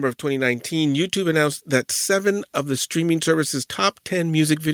of 2019, YouTube announced that seven of the streaming service's top 10 music